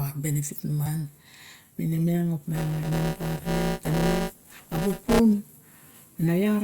ba benepit manam ine miang opiang ana invaronmen a bu pun mana ia